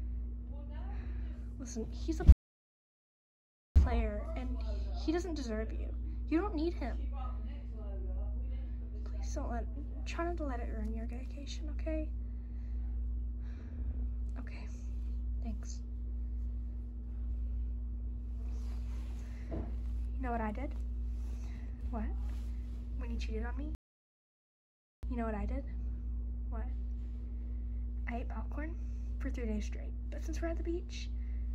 Listen, he's a player and he doesn't deserve you. You don't need him don't let, try not to let it ruin your vacation, okay? Okay, thanks. You know what I did? What? When you cheated on me, you know what I did? What? I ate popcorn for three days straight. But since we're at the beach,